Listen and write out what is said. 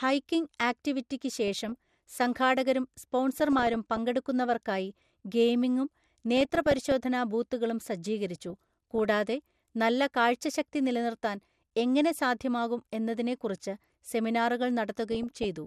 Hiking ആക്‌റ്റിവിറ്റിക്ക് ശേഷം, സംഘാടകരും സ്പോൺസർമാരും പങ്കെടുക്കുന്നവർക്കായി ഗെയിമിംഗും നേത്രപരിശോധനാ ബൂത്തുകളും സജ്ജീകരിച്ചു, കൂടാതെ നല്ല കാഴ്ചശക്തി നിലനിർത്താൻ എങ്ങനെ സാധ്യമാകും എന്നതിനെക്കുറിച്ച്‌ സെമിനാറുകൾ നടത്തുകയും ചെയ്തു.